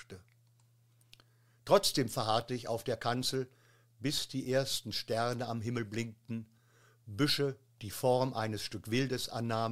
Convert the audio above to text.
Trotzdem verharrte ich auf der Kanzel, bis die ersten Sterne am Himmel blinkten, Büsche die Form eines Stück Wildes annahmen